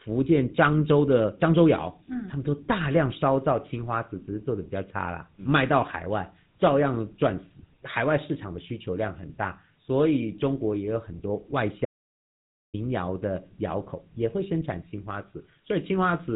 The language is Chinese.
福建漳州的漳州窑，嗯，他们都大量烧造青花瓷，只是做的比较差啦，卖到海外照样赚死。海外市场的需求量很大，所以中国也有很多外销民窑的窑口也会生产青花瓷，所以青花